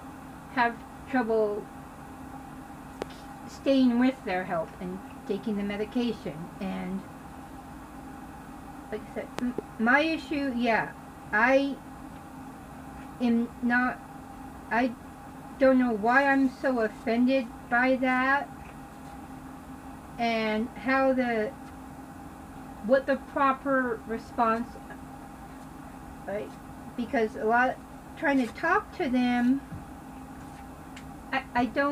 have trouble staying with their help and taking the medication. And, like I said, my issue, yeah, I am not, I don't know why I'm so offended by that and how the what the proper response right because a lot trying to talk to them I, I don't